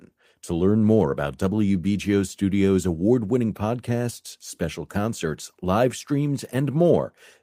To learn more about WBGO Studios' award winning podcasts, special concerts, live streams, and more,